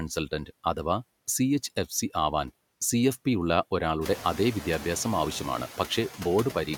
consultant അഥവാ CH FC ആവാൻ CFP ഉള്ള ഒരാളുടെ അതേ വിദ്യാഭ്യാസം ആവശ്യമാണ്, പക്ഷേ ബോർഡ് പരീക്ഷ